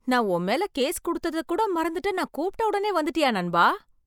நான் உன் மேல கேஸ் குடுத்ததை கூட மறந்துட்டு நான் கூப்பிட்ட உடனே வந்துட்டியா நண்பா!